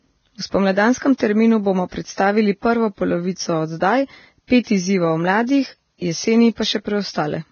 V spomladanskem terminu bomo predstavili prvo polovico oddaj, pet izzivov mladih, jeseni pa še preostale.